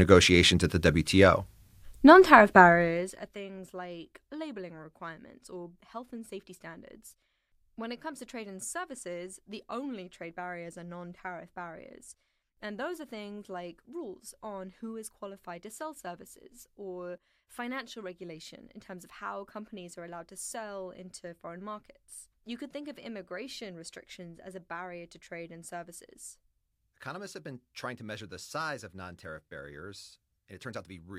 negotiations at the WTO? Non tariff barriers are things like labeling requirements or health and safety standards. When it comes to trade and services, the only trade barriers are non tariff barriers. And those are things like rules on who is qualified to sell services or financial regulation in terms of how companies are allowed to sell into foreign markets. You could think of immigration restrictions as a barrier to trade and services. Economists have been trying to measure the size of non tariff barriers, and it turns out to be really